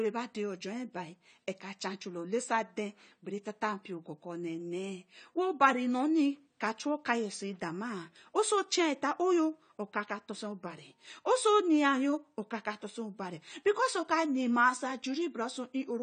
reba dejoin bi ɛke cha jula olisa aden bari otentenpio kuku-ne-nee we obari-nune ka chu oka-ye so demai so uchei ta-oh oka ka tosi obari oso yee-oh oka ka dosi-obari because kɔ̄ oka yima so ajuri bera ɛurorompio